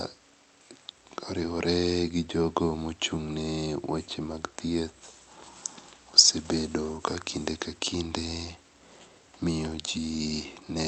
oriwore gi jogo ma ochung ne wach mag thieth osebedo ka kinde ka kinde miyo ji